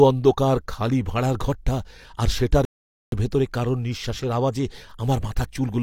অন্ধকার খালি ভাঁড়ার ঘরটা আর সেটার ভেতরে কারোর নিশ্বাসের আওয়াজে আমার মাথার চুলগুলো